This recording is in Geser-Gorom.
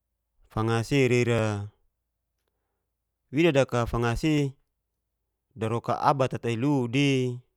fanga sia reira, wida daka fanga si daroka abat'a ata ilu'di